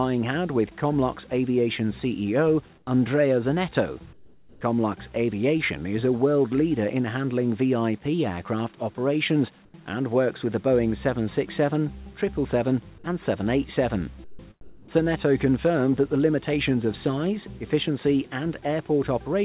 Flying had with Comlux Aviation CEO Andrea Zanetti. Comlux Aviation is a world leader in handling VIP aircraft operations and works with the Boeing 767, 777, and 787. Zanetti confirmed that the limitations of size, efficiency, and airport